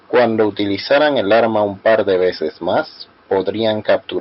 Cuando utilizaran el arma un par de veces más, podrían capturar